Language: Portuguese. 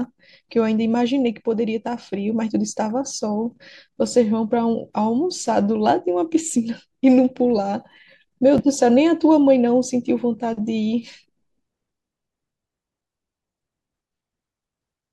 que eu ainda imaginei que poderia estar frio, mas tu disse que estava sol. Vocês vão para um, almoçar do lado de uma piscina e não pular. Meu do céu, nem a tua mãe não sentiu vontade de ir.